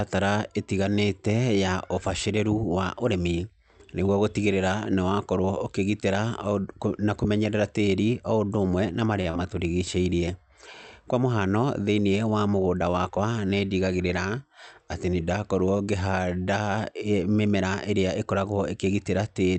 mĩtaratara ĩtiganĩte ya ũbacĩrĩru wa ũrĩmi, nĩguo gũtigĩrĩra nĩ wakorwo ũkĩgitĩra na kũmenyerera tĩri o ũndũ ũmwe na marĩa matũrigicĩirie. Kwa mũhano, thĩiniĩ wa mũgũnda wakwa, nĩ ndigagĩrĩra, atĩ nĩ ndakorwo ngĩhanda mĩmera ĩrĩa ĩkoragwo ĩkĩgitĩra